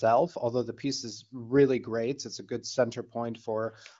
itself, although the piece is really great. It's a good center point for